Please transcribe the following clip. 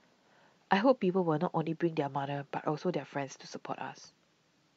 I hope people will not only bring their mother but also their friends to support us